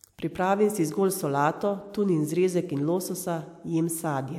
Pripravim si zgolj solato, tunin zrezek in lososa, jem sadje